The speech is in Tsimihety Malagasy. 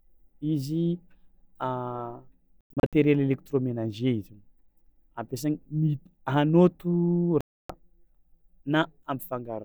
izy matériel électroménager izy ampiasaigny mi- hanôto na ampifangaro